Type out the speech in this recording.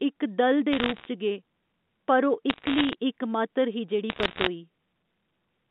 इक दल दे रूप च गे पर ओह् इक्कली इक मात्तर ही जेह्ड़ी परतोई।